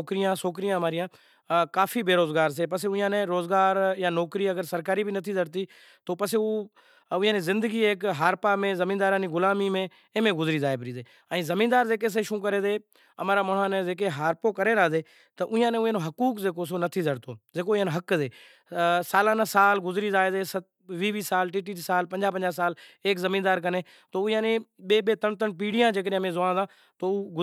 آوے چم کہ ہر قوم رے اندر تبدیلی آوے گئی سئے پر اما ری وڈیاری قوم رے اندر تبدیلی نتھی آوتی، تو اما ری کوشش لاگل پڑی سئے کہ تبدیلی جیکو بھی ریت رسم سئہ اینا علاوہ میت تھئی زائیشے میت مطلب کوئی ویچارو گریب سئہ کوئی دفناوے سے کوئی